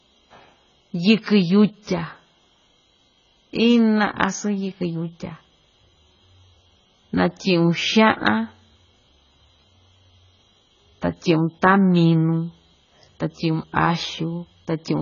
yɨkɨn yutya, ina asɨn yɨkɨ yutya, naa tyiꞌun xaꞌan, ta tyiꞌun taminu, ta tyiꞌun axu, ta tyiꞌun